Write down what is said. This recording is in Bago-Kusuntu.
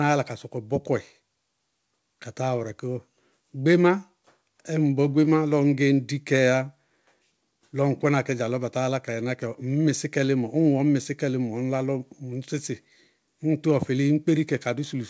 yála ka sɔkɔ bɔkɔɩ ka táa wɛrɛkɩ bɔɔ. Gbémá, ñŋ bɔ gbémá lɔ ŋñ gɛ ñdikɛɛyá lɔ ŋ kɔna kɛ dza lɔ batá yálá ka yɛkɛ bɔɔ ñ ŋñ mɩsɩ kɛ lɩmɔ ñ ŋwɛ ŋñ mɩsɩ kɛ lɩmɔ ŋñ lá lɔ ŋ sɩsɩ, ñŋ tɩwɔ fɩlɩɩ ññ kpéri kɛ ka dʋ